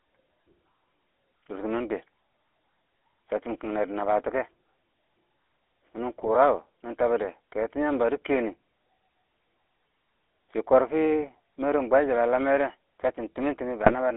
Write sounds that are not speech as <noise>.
<noise> dʊrtɪmɛ ɪng bɛɛn, səcchɪm kɪng nɛ dɪ nəbətɔ kɛ wʊnɪ ɪng kʊrə yɔ kɪ təbɪdɪ dɪ kɛtɪn yəmbə dɪ kɛnɪ, shɪ kɔrfɪ mɛrɪn bwɛlshɛ bə ləmmɛ dɛ səcchɪm tɪmɪ-tɪmɪ bə nəbən-nəbən